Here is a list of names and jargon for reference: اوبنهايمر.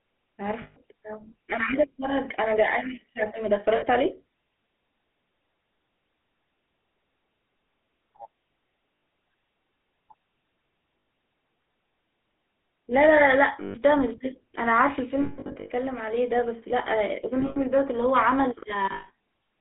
عارفه آه. انا عايزه اتفرج انا جعانه على الفيلم ده اتفرجت عليه لا لا لا لا، مش ده مش ده انا عارفه الفيلم اللي انت بتتكلم عليه ده بس لا اوبنهيمر دوت اللي هو عمل اه